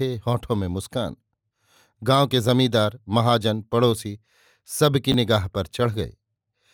थे होठों में मुस्कान गांव के जमींदार महाजन पड़ोसी सबकी निगाह पर चढ़ गए